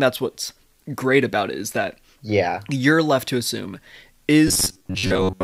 that's what's great about it is that yeah you're left to assume is joe go-